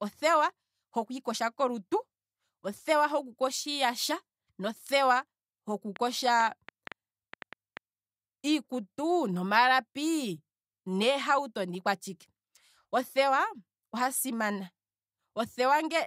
othewa wokwiikosha kolutu, othewa hoku kosha iiyasha nothewa hoku kosha iikutu nomalapi neehauto niikwatshike, othewa oha simana,